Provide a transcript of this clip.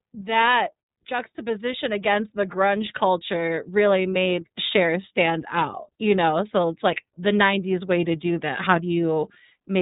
that juxtaposition against the grunge culture really made Cher stand out, you know? So it's like the 90s way to do that. How do you make